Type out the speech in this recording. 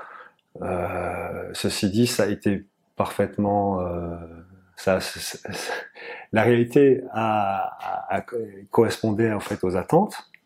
Euh, ceci dit, ça a été parfaitement... Euh, ça, la réalité a, a, correspondait en fait aux attentes,